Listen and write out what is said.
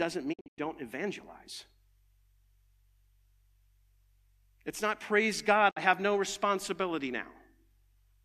doesn't mean you don't evangelize. It's not, praise God, have no responsibility now.